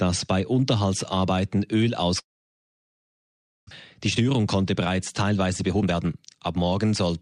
dass bei Unterhaltsarbeiten Öl ausgelaufen Die Störung konnte bereits teilweise behoben werden. Ab morgen sollten